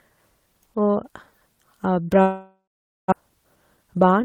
Og er bra barn